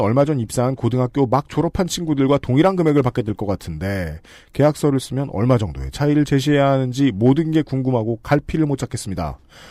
얼마 전 입사한 고등학교 막 졸업한 친구들과 동일한 금액을 받게 될 것 같은데 계약서를 쓰면 얼마 정도의 차이를 제시해야 하는지 모든 게 궁금하고 갈피를 못 잡겠습니다.